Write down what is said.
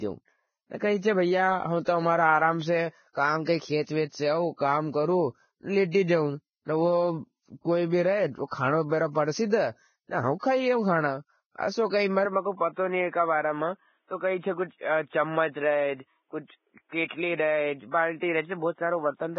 द्यूँ। न कही चे भईया, हम तो हमारा आराम से काम कही खेच वेच से, हम काम करूँ, लेटी जूँ। न वो कोई भी रहे, वो खाणा बेरा परसिद हज, न हम खाई लिया खाणा। असो कही मार मैं को पतो नहीं एका आराम हज, तो कही चे कुछ चमच रहेज, कुछ कितली रहेज, बाल्टी रहेज, से बहुत सारों बर्तन